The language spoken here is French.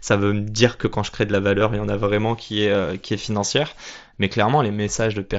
ça veut me dire que quand je crée de la valeur il y en a vraiment qui est, euh, qui est financière, mais clairement les messages de